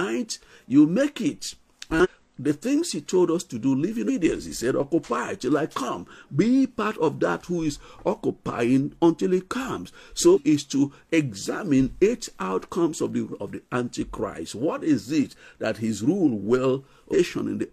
tonight, you make it. the things he told us to do, live in obedience. He said, Occupy till I come. Be part of that who is occupying until he comes. So, is to examine eight outcomes of the of the Antichrist. What is it that his rule will occasion in the